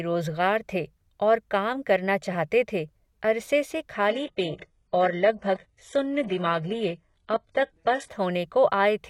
बेरोज़ग़ार थे, और काम करना चाहते थे, अरसे से खाली पेट, और लगभग, सुन्न दिमाग लिये, अब तक पस्त होने को आये